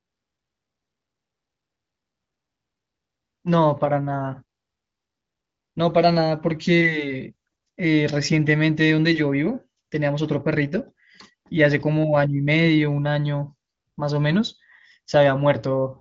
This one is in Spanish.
No, para nada, no para nada, porque eh, recientemente donde yo vivo teníamos otro perrito Y hace como año y medio, un año más o menos, se había muerto